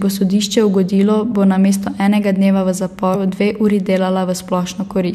bo sodišče ugodilo, bo namesto enega dneva v zaporu dve uri delala v splošno